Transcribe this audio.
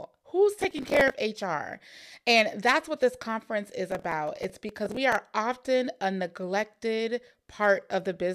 Who's taking care of HR? And that's what this conference is about. It's because we are often a neglected part of the